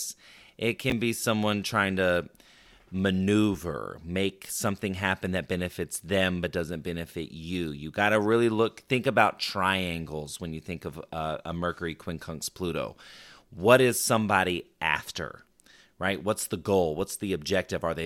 it can be someone trying to maneuver, make something happen that benefits them but doesn't benefit you. You got to really look, think about triangles when you think of uh, a Mercury quincunx Pluto. What is somebody after? Right? What's the goal? What's the objective? Are they